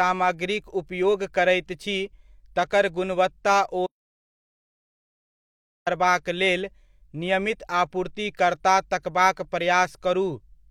सामग्रीक उपयोग करैत छी तकर गुणवत्ता ओ करबाक लेल नियमित आपूर्तिकर्ता तकबाक प्रयास करू।